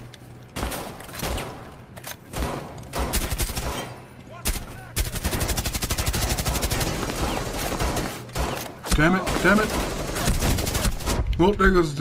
Damn it, damn it. Well, there goes